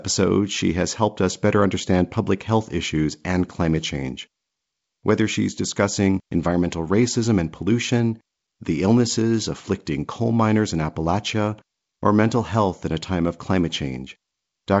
episodes, she has helped us better understand public health issues and climate change. Whether she's discussing environmental racism and pollution, the illnesses afflicting coal miners in Appalachia, or mental health in a time of climate change,